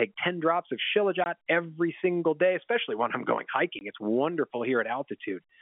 take 10 drops of Shilajit every single day, especially when I'm going hiking. It's wonderful here at altitude.